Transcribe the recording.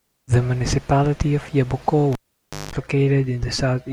The Municipality of Yabucoa located in the south-eastern